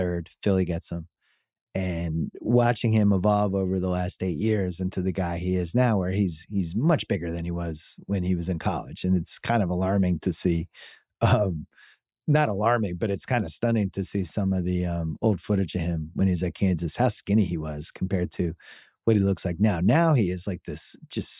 third. Philly gets him. And watching him evolve over the last eight years into the guy he is now, where he's he's much bigger than he was when he was in college, and it's kind of alarming to see. Um, not alarming, but it's kind of stunning to see some of the um, old footage of him when he's at Kansas, how skinny he was compared to what he looks like now. Now he is like this just